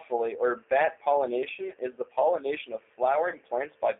or bat pollination is the pollination of flowering plants by